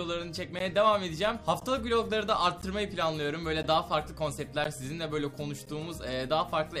videolarını çekmeye devam edeceğim. Haftalık vlogları da arttırmayı planlıyorum. Böyle daha farklı konseptler, sizinle böyle konuştuğumuz e, daha farklı